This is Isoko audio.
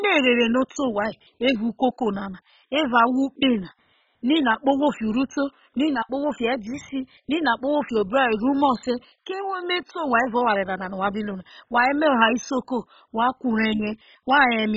eme ho erere no o te owhe ovo ukoko na gbe evaa ahwo kpe nene a kpe ohwo fiho uruto, n. D. C, nene a kpe ohwo fiho obo rumoso eme te owha evai oware nana no wha bi ru na wha omoha isoko wha yo eme oghene isoko wha yo eme